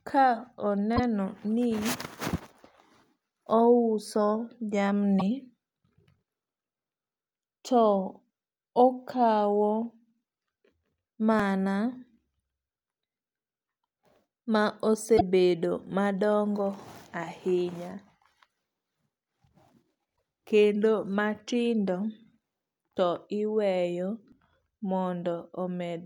ka oneno ni ouso jamni to okaw mana ma osebedo madongo ahinya. Kendo matindo to iweyo mondo omed.